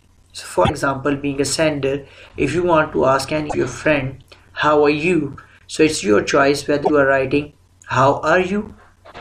so for example being a sender if you want to ask any your friend how are you so it's your choice whether you are writing how are you